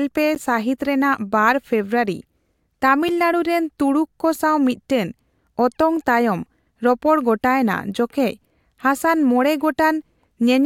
ᱯᱮ ᱥᱟᱹᱦᱤᱛ ᱨᱮᱱᱟᱜ ᱵᱟᱨ ᱯᱷᱮᱵᱽᱨᱩᱣᱟᱨᱤ ᱛᱟᱹᱢᱤᱞᱱᱟᱲᱩ ᱨᱮᱱ ᱛᱩᱲᱩᱠ ᱠᱚ ᱥᱟᱣ ᱢᱤᱫᱴᱟᱝ ᱚᱛᱚᱝᱼᱛᱟᱭᱚᱢ ᱨᱚᱯᱚᱲ ᱜᱚᱴᱟ ᱮᱱᱟ, ᱡᱚᱠᱮᱡᱽ ᱦᱟᱥᱟᱱ ᱢᱚᱸᱬᱮ ᱜᱚᱴᱟᱝ